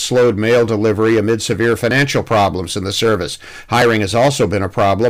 slowed mail delivery amid severe financial problems in the service. Hiring has also been a problem,